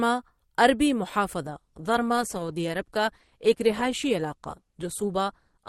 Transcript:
عربی محافظة ضرما سعودی عرب کا ایک رہائشی علاقہ جو صوبہ